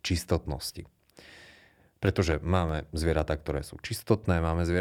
čistotnosti. Pretože máme zvieratá, ktoré sú čistotné, máme